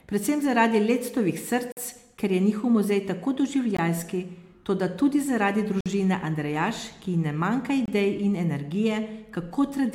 predvsem zaradi lectovih src, ker je njihov muzej tako doživljajski, toda tudi zaradi družine Andrejaš, ki ji ne manjka idej in energije, kako